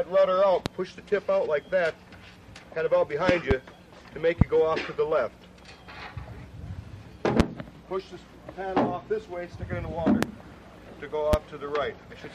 rudder out, push the tip out like that, kind of out behind you, to make you go off to the left. Push this paddle off this way, stick it in the water to go off to the right. I should